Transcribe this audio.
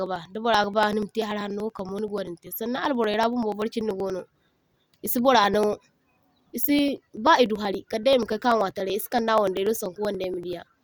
gaba, da bara gaba nima te hari hanno wo kai niga wadiŋ te. Sannan albarai ra mo bar chindi gono isi bara no isi ba i du hari kaddai ima kai ka nwa tarai isi kanda wandai do sanku wandai ma diya,